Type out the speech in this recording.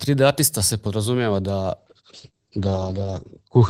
3D artista se podrazumijeva da, da, da kuha